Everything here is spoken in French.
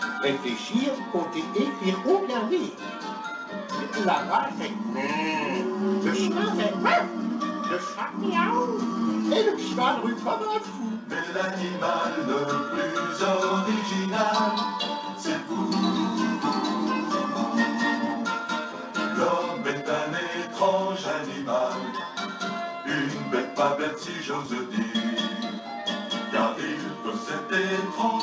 réfléchir, compter, écrire ou bien rire. La vache est le chien fait le chat miaou, et le cheval rue comme un fou. Mais l'animal le plus Une bête pas bête si j'ose dire Car il que cet étrange